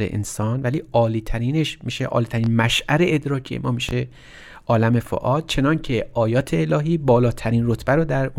انسان ولی عالی ترینش میشه عالی ترین مشعر ادراکی ما میشه عالم فعاد چنان که آیات الهی بالاترین رتبه رو در